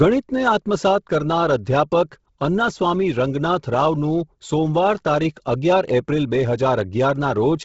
ગણિતને આત્મસાત્ કરનાર અધ્યાપક, અન્નાસ્વામી રંગનાથ રાવનું સોમવાર તારીખ અગિયાર એપ્રિલ બે હજાર અગિયાર ના રોજ